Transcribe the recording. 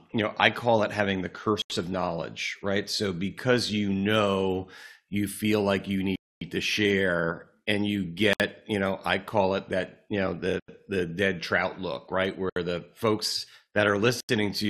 you know i call it having the curse of knowledge right so because you know you feel like you need to share and you get you know i call it that you know the the dead trout look right where the folks that are listening to